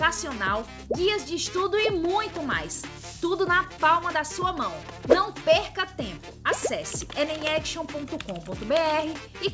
vocacional, guias de estudo e muito mais. Tudo na palma da sua mão. Não perca tempo. Acesse enemaction.com.br e